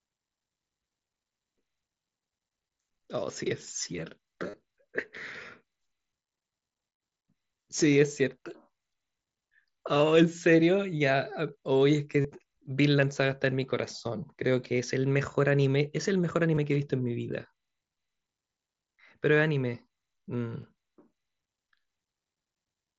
Oh, sí, es cierto. Sí, es cierto. Oh, en serio, ya, ah, hoy es que Vinland Saga está en mi corazón. Creo que es el mejor anime, es el mejor anime que he visto en mi vida. Pero es anime, mm,